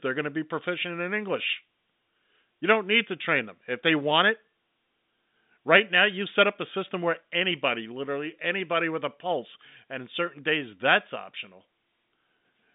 they're going to be proficient in English. You don't need to train them. If they want it, right now you set up a system where anybody, literally anybody with a pulse, and in certain days that's optional,